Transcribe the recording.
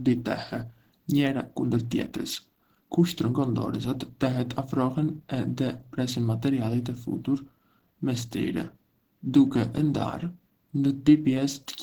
dy tehe njëra kundër tjetrës. Kur shtrëngon dorezat, tehet afrohen dhe presin materialin e futur mes tyre, duke e ndarë në dy pjesë të